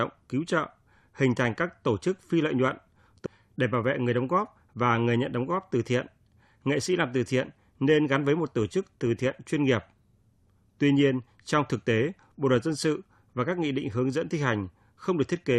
động cứu trợ, hình thành các tổ chức phi lợi nhuận, tổ để bảo vệ người đóng góp và người nhận đóng góp từ thiện. Nghệ sĩ làm từ thiện nên gắn với một tổ chức từ thiện chuyên nghiệp. Tuy nhiên, trong thực tế, Bộ luật dân sự và các nghị định hướng dẫn thi hành không được thiết